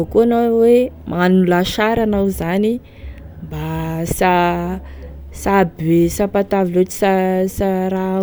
koa anao hoe, magnano lasary anao zany mba sy ha- sy hahabe, sy hampatavy loatry sy ha- sy hara